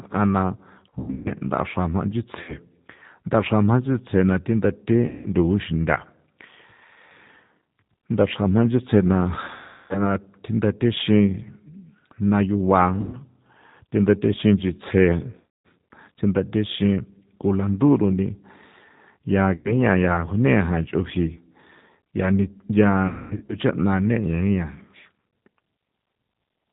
j'a juné ndhaxra manchitsje ndhaxra manchitsje natjinda the nduguxinda̱, ndaxra manchitse na yiana thjinda texin nayugua thindhathexin nchitsje thidhanthexin kulanthu runi ya jiña yia juneajan nchu ji ncha nihc ncha na ndithu chaꞌna neꞌña jiña.